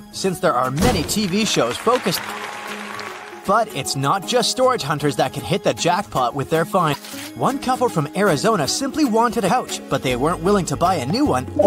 since there are many TV shows focused But it's not just storage hunters that can hit the jackpot with their findings. One couple from Arizona simply wanted a couch, but they weren't willing to buy a new one